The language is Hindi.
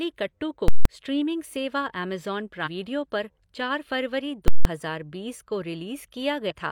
जल्लीकट्टू को स्ट्रीमिंग सेवा ऐमज़ॉन प्राइम वीडियो पर चार फरवरी हजार बीस को रिलीज़ किया था।